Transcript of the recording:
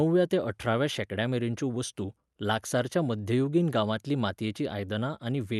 णवव्या ते अठराव्या शेंकड्यामेरेनच्यो वस्तू, लागसारच्या मध्ययुगीन गांवांतलीं मातयेचीं आयदनां आनी